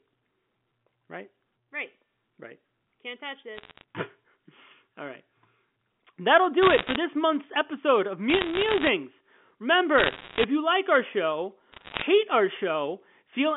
Right? Right. Right. Can't touch this. All right. That'll do it for this month's episode of Mutant Musings. Remember, if you like our show, hate our show, feel